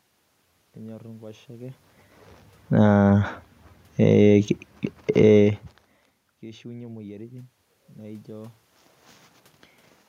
kenyor enkoshoeke. naa kishiunye moyiaritin, ee